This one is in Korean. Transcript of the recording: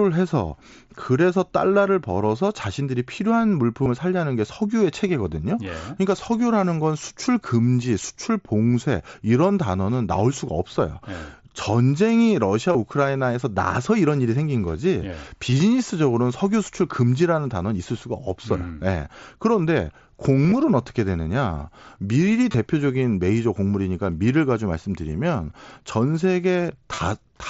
해서 그래서 달러를 벌어서 자신들이 필요한 물품을 살려는 게 석유의 체계거든요. 네. 그러니까 석유라는 건 수출 금지, 수출 봉쇄 이런 단어는 나올 수가 없어요. 예. 전쟁이 러시아 우크라이나에서 나서 이런 일이 생긴 거지 예. 비즈니스적으로는 석유 수출 금지라는 단어는 있을 수가 없어요. 음. 예. 그런데 곡물은 어떻게 되느냐? 밀이 대표적인 메이저 곡물이니까 밀을 가지고 말씀드리면 전 세계 다